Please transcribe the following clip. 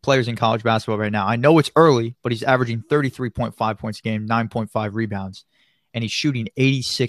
players in college basketball right now. I know it's early, but he's averaging 33.5 points a game, 9.5 rebounds, and he's shooting